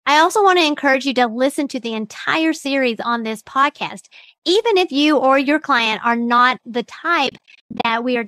I also want to encourage you to listen to the entire series on this podcast even if you or your client are not the type that we are